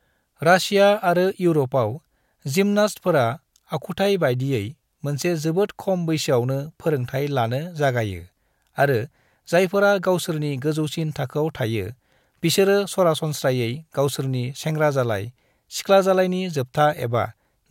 Russia आरो यूरोपाव जिम्नास्टफोरा आखुथाय बायदियै मोनसे जोबोद खम बैसोआवनो फोरोंथाय लानो जागायो आरो जायफोरा गावसोरनि गोजौसिन थाखोआव थायो बिसोरो सरासनस्रायै गावसोरनि सेंग्राजालाय/सिख्लाजालायनि जोबथा एबा